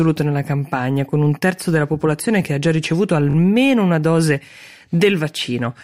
assoluto nella campagna, con un terzo della popolazione che ha già ricevuto ricevuto almeno una dose del vaccino,